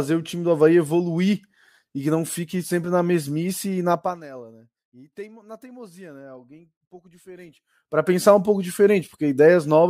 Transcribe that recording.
o time do Havaí evoluir e que não fique sempre na mesmice e na panela, né? E tem, na teimosia, né? Alguém um pouco diferente, para pensar um pouco diferente, porque ideias novas